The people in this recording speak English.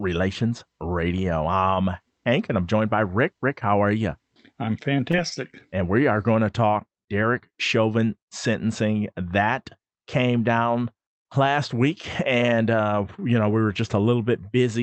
Relations Radio. I'm Hank and I'm joined by Rick. Rick, how are you? I'm fantastic. And we are going to talk Derek Chauvin sentencing. That came down last week and uh, you know we were just a little bit busy